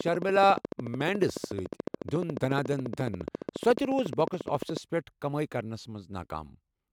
شرمیلا مینڈِزِ سٕتہِ دھٔن دٔھنا دٔھن ،سو٘تہِ روٗز بو٘كس آفِسس پیٹھ كمٲیہِ كرنس منز ناكام ۔